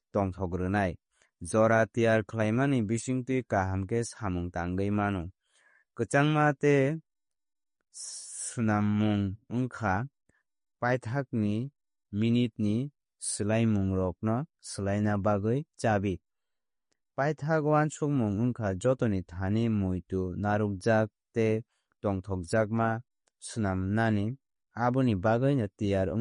tongthok rwnai. Jora tiyar khlaimani bisingtwi kaham khe samung tangwi mano. Kwchangma tei swnammung wngkha paithakni minite ni swlaimungrokno swlaina bagwi chabi. Paithak wansugmung wngkha jotoni thani muitu narwkjak tei tongthokjakma swnamnani aboni bagwino tiyar